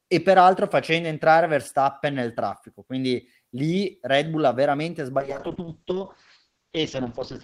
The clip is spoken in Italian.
e peraltro facendo entrare Verstappen nel traffico. Quindi lì Red Bull ha veramente sbagliato tutto e se non fosse